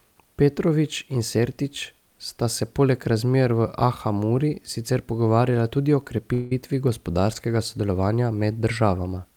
Petrovič in Sertić sta se poleg razmer v Aha Muri sicer pogovarjala tudi o krepitvi gospodarskega sodelovanja med državama.